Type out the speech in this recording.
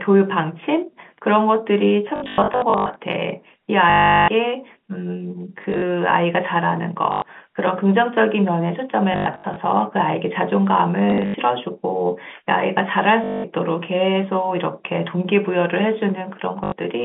교육 방침? 그런 것들이 참 좋았던 것 같아. 이 아이에게, 음, 그 아이가 잘하는 거, 그런 긍정적인 면에 초점을 맞춰서 그 아이에게 자존감을 실어주고, 이 아이가 잘할 수 있도록 계속 이렇게 동기부여를 해주는 그런 것들이